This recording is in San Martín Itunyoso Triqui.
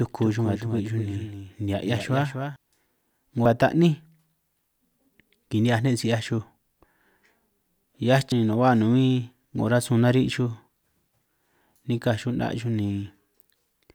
tuku xuj nga tukwi' xuj nihia' 'hiaj xuj áj, 'ngo hua taní ni kini'hiaj ne' si 'hiaj xuj hiaj ni ba nin' huin 'ngo rasun nari' xuj, ni nikaj xuj 'na' xuj ni